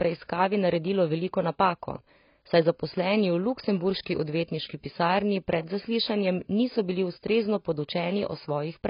preiskavi naredilo veliko napako, saj zaposleni v luksemburški odvetniški pisarni pred zaslišanjem niso bili ustrezno podučeni o svojih